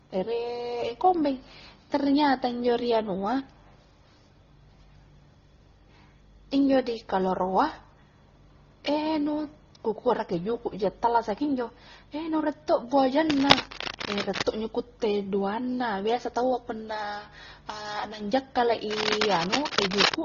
riek e kombeng ternyata injo ri anua injo dikaloroa nu kukuarek juku ji attallasa kinjo nu riek to buajanna riek to injo ku utte doang na biasa taua punna a nang jakkala i anu juku